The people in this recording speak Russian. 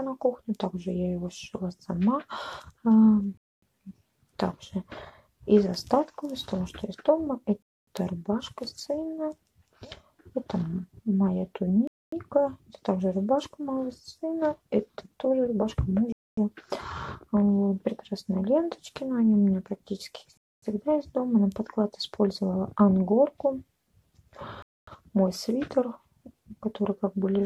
на кухне. Также я его сшила сама. Э, также из остатков, из того, что из дома, это рубашка сына. Это моя туника. Это также рубашка моего сына. Это тоже рубашка мужа э, красной ленточки, но они у меня практически всегда из дома. На подклад использовала ангорку, мой свитер, который как бы